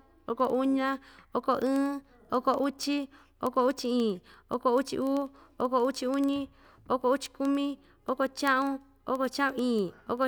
oko uña, oko ɨɨn, oko uchi, oko uchi iin, oko uchi uu, oko uchi uñi, oko uchi kumi, oko chaꞌun oko chaꞌun iin, oko